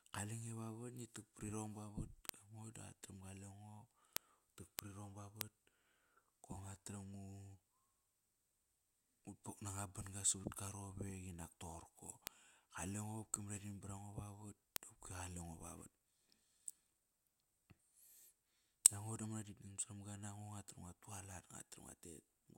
Kalenge vavat. Ngi tak pari rong ba vat. Ngo da ngua tram ga lengo. Ngu tak pari rong bavat. Koir ngua tram ngut pok nanga ban-ga savat gua rovek inak toqorko. Qalengo qoki manadin barango vavat doqopki qalengo vavat. Aingo diama manadidam sar ham ga nango. Nguat tram ngua tualat, nguat tram ngu